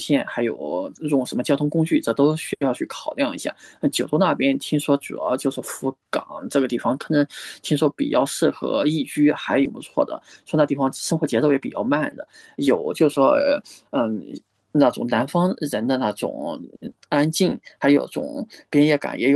线，还有用什么交通工具，这都需要去考量一下。那九州那边听说主要就是福冈这个地方，可能听说比较适合宜居，还有挺不错的。说那地方生活节奏也比较慢的，有就是说呃嗯那种南方人的那种安静，还有种边界感，也有